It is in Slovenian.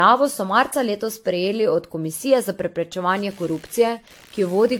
Prijavo so marca letos prejeli od Komisije za preprečevanje korupcije, ki jo vodi